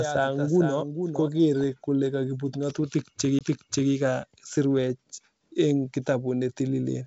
kongeyatita ngunon kokere kole kokibut ngotutik chekikasirwech en kitabut netilil